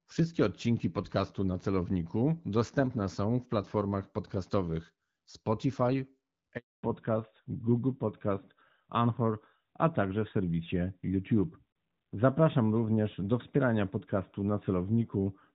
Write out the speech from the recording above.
Wszystkie odcinki podcastu na celowniku dostępne są w platformach podcastowych Spotify, Podcast, Google Podcast, Anchor, a także w serwisie YouTube. Zapraszam również do wspierania podcastu na celowniku